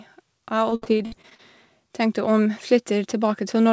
Jeg alltid tenkte om flytter tilbake til Norge.